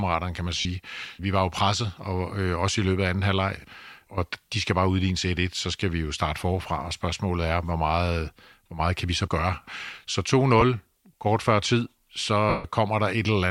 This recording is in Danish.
holdkammeraterne, kan man sige. Vi var jo presset, og øh, også i løbet af anden halvleg, og de skal bare udligne 1-1, så skal vi jo starte forfra, og spørgsmålet er, hvor meget, hvor meget kan vi så gøre? Så 2-0, kort før tid, så kommer der et eller